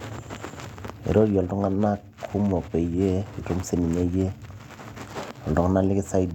irorie iltung'anak kumok peyie itum siiyie iltung'anak lekisaidia